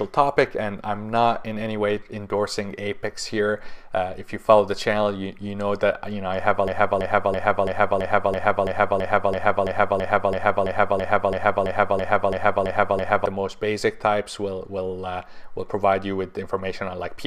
topic, and I'm not in any way endorsing Apex here. Uh, if you follow the channel, you, you know that you know I have a the most basic types will will uh, will provide you with information on like